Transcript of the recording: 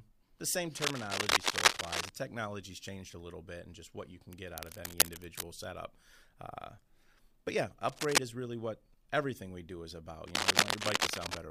the same terminology still applies. The technology's changed a little bit, and just what you can get out of any individual setup. Uh, but yeah, upgrade is really what everything we do is about. You know, we want your bike to sound better.